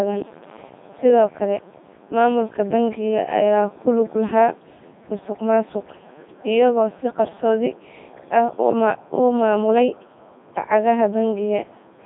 badan. Sidoo kale, maamulka bangiga ayaa ku lug lahaa musuqmaasuq, iyagoo si qarsoodi ah u maamulayay lacagaha bangiga